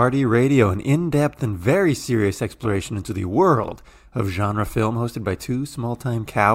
Party Radio, an in depth and very serious exploration into the world of genre film hosted by two small time